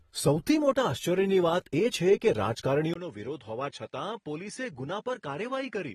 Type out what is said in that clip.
સૌથી મોટા આશ્ચર્યની વાત એ છે કે રાજકારણીઓનો વિરોધ હોવા છતાં પોલીસે ગુના પર કાર્યવાહી કરી!